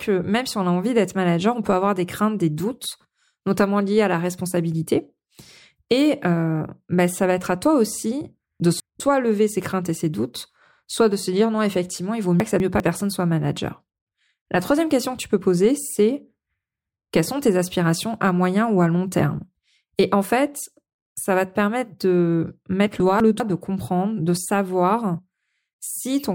que même si on a envie d'être manager, on peut avoir des craintes, des doutes, notamment liés à la responsabilité. Et euh, bah, ça va être à toi aussi de soit lever ces craintes et ces doutes, soit de se dire non, effectivement, il vaut mieux pas que cette personne soit manager. La troisième question que tu peux poser, c'est quelles sont tes aspirations à moyen ou à long terme Et en fait, ça va te permettre de mettre le doigt, de comprendre, de savoir si ton